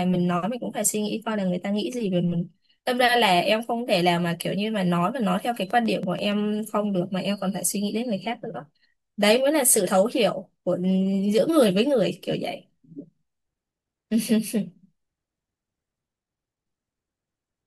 mình nói mình cũng phải suy nghĩ coi là người ta nghĩ gì về mình đâm ra là em không thể làm mà kiểu như mà nói mà nói theo cái quan điểm của em không được mà em còn phải suy nghĩ đến người khác nữa đấy mới là sự thấu hiểu của giữa người với người kiểu vậy